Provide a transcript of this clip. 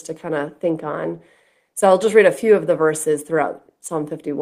to kind of think on. So I'll just read a few of the verses throughout Psalm